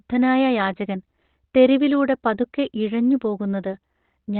വൃദ്ധനായ യാചകൻ തെരുവിലൂടെ പതുക്കെ ഇഴഞ്ഞു പോകുന്നത്